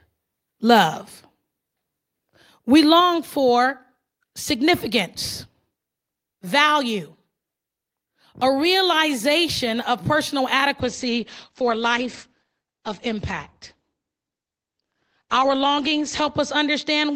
love. We long for significance, value, a realization of personal adequacy for a life of impact. Our longings help us understand